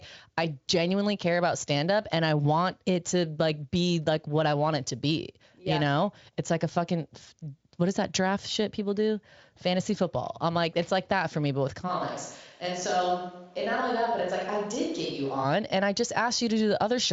I genuinely care about stand up and I want it to, like, be like what I want it to be. Yeah. You know, it's like a fucking f- what is that draft shit people do? Fantasy football. I'm like, it's like that for me, but with comics. And so, and not only that, but it's like I did get you on, and I just asked you to do the other